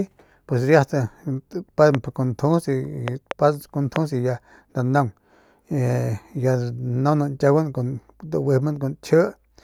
pues riat pemp kun ntjus y pants kun ntjus y ya nda naung ya naunan kiaguan tagujimban kun kji